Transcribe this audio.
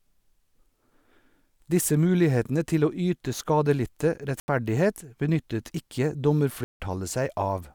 Disse mulighetene til å yte skadelidte rettferdighet, benyttet ikke dommerflertallet seg av.